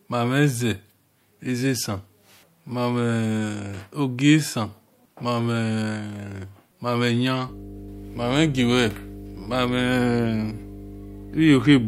maunize ize-esan mevn ogi-esan meavn yan meavn igioe̠ mem euhaebo